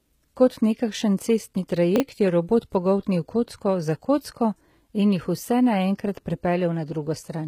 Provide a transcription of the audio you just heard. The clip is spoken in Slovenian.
Kot nekakšen cestni trajekt je robot pogoltnil kocko za kocko in jih vse naenkrat prepeljal na drugo stran.